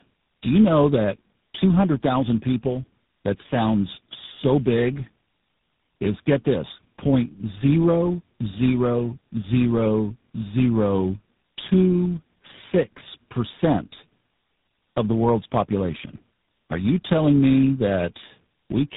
Do you know that 200,000 people that sounds so big is get this point zero zero zero zero two six percent of the world's population. Are you telling me that we